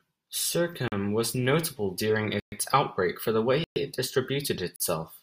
Sircam was notable during its outbreak for the way it distributed itself.